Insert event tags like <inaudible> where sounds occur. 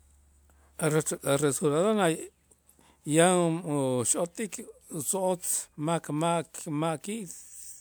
A' rasu rasuradora yan <hesitation> xot'ik utzo'otz mak ma'-ma'ki'